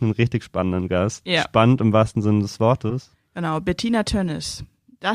einen richtig spannenden Gast. Ja. Spannend im wahrsten Sinne des Wortes. Genau, Bettina Tönnes. Das